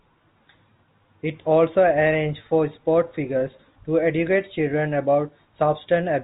It also arranged for sports figures to educate children about substance